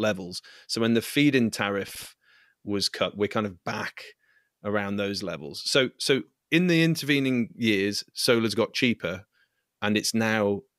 levels. So when the feed in tariff was cut, we're kind of back around those levels. So, so in the intervening years, solar's got cheaper and it's now,